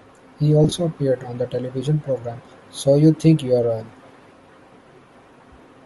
He also appeared on the television programme So You Think You're Royal?